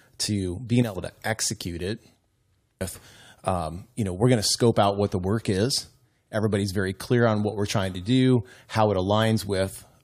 to being able to execute it. with, um, you know, we're going to scope out what the work is. Everybody's very clear on what we're trying to do, how it aligns with